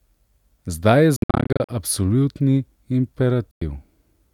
Zdaj je zmaga absolutni imperativ.